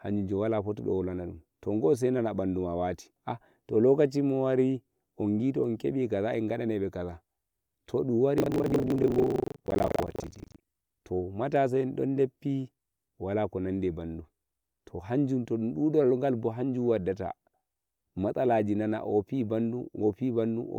Hachum bo jon wala potudo wolwanadum ta gol senena ɓendume weti to lokaci mo wari ungi un kime to un kaza to dun wari dun wadi welo ko weltiti to matasa en don deppi wala ko nandi eh bandum to hanjum to dun kude hanjum waddete mastalaji nane or fi bandum or fi bandum